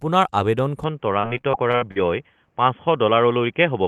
আপোনাৰ আৱেদনখন ত্বৰান্বিত কৰাৰ ব্য়য় ৫০০ ডলাৰলৈকে হ'ব পাৰে।